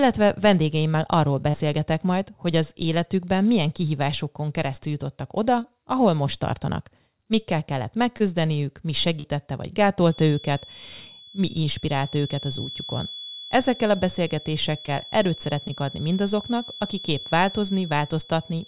Illetve vendégeimmel arról beszélgetek majd, hogy az életükben milyen kihívásokon keresztül jutottak oda, ahol most tartanak. Mikkel kellett megküzdeniük, mi segítette vagy gátolta őket, mi inspirálta őket az útjukon. Ezekkel a beszélgetésekkel erőt szeretnék adni mindazoknak, akik épp változni, változtatni,